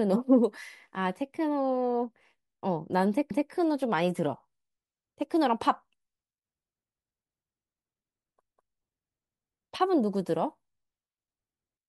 아, 테크노, 어, 난 테크노 좀 많이 들어. 테크노랑 팝. 팝은 누구 들어?